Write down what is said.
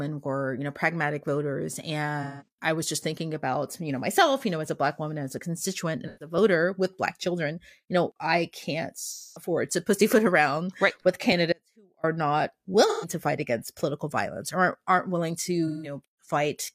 women were you know pragmatic voters and i was just thinking about you know myself you know as a black woman as a constituent and voter with black children you know i can't afford to pussyfoot around right. with candidates are not willing to fight against political violence or aren't willing to you know fight